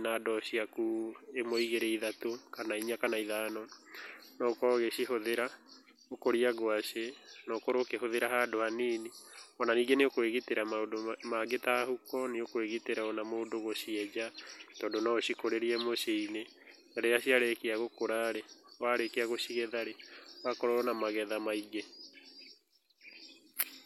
wĩna ndoo ciaku ĩmwe igĩrĩ ithatũ kana inya kana ithano, no ũkorũo ũgĩcihũthĩra gũkũria ngwaci no ũkorũo ũkĩhũthĩra handu hanini. Ona ningĩ nĩ ũkwĩgitĩra maũndũ mangĩ ta huko nĩ ũkwĩgitĩra ona mũndũ gũcienja tondũ no ũcikũrĩrie mũciĩ-inĩ. Na rĩrĩa ciarĩkia gũkũra rĩ, watua gũcigetha rĩ, ũgakorũo na magetha maingĩ.